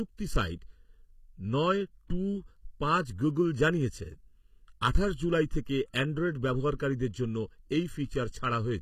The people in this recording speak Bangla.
প্রযুক্তি সাইট নয় টু পাঁচ গুগল জানিয়েছে, আঠাশ জুলাই থেকে অ্যান্ড্রয়েড ব্যবহারকারীদের জন্য এই ফিচার ছাড়া হয়েছে